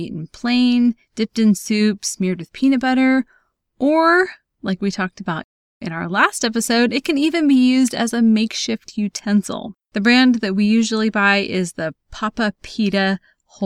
eaten plain, dipped in soup, smeared with peanut butter, or like we talked about in our last episode, it can even be used as a makeshift utensil. The brand that we usually buy is the Papa Pita whole